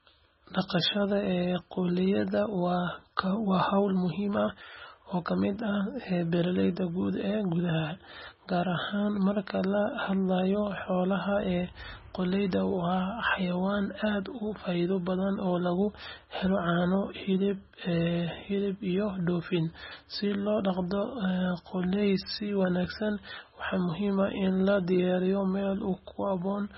Dhaqashada qoolleyda waa hawl muhiim ah oo ka mid ah beereedka guud ee gudaha, gaar ahaan marka laga hadlayo xoolaha. Qoolleydu waa xayawaan aad u faa’iido badan oo laga helo caano, hilib, iyo dhoofin. Si loo dhaqdo qoolley si wanaagsan, waxaa muhiim ah in la diyaariyo meel ku habboon